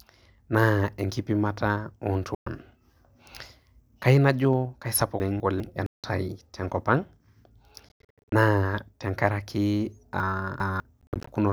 naa enkipimata ontuan. Kayieu najo kesapuk oleng enutai tenkop ang, naa tenkaraki empukunoto